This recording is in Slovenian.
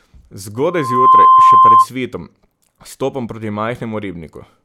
Zgodaj zjutraj, še pred svitom, stopam proti majhnemu ribniku.